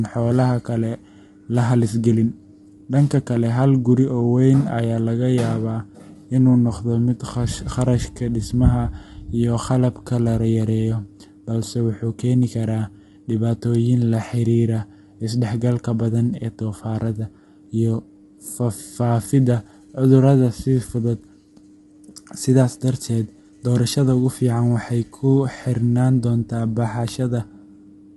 xoolaha kale la halis gelin. Dhanka kale, hal guri oo weyn ayaa laga yaabaa inuu noqdo mid kharashka dhismaha iyo qalabka la yareeyo, balse wuxuu keeni karaa dhibaatooyin la xiriira isdhexgalka badan ee doofaarrada iyo faafidda cudurrada si fudud. Sidaas darteed, doorashada ugu fiican waxay ku xirnaan doontaa baaxashada.